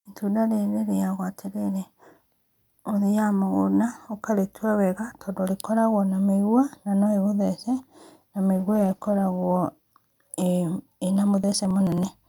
Itũnda rĩrĩ rĩrĩagwo atĩrĩrĩ, ũthĩaga mũgũnda ũkarĩtũa wega tondũ nĩ ĩkoragwo na mĩigũa na no ĩgũthece, na mĩigũa ĩyo ĩkoragwo ĩna mũthece mũnene.